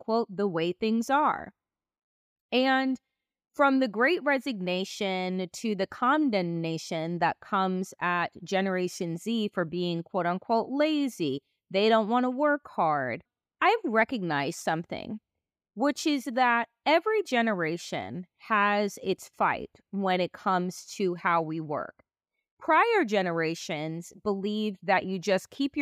unquote the way things are. And from the great resignation to the condemnation that comes at Generation Z for being quote unquote lazy they don't want to work hard. I've recognized something, which is that every generation has its fight when it comes to how we work. Prior generations believed that you just keep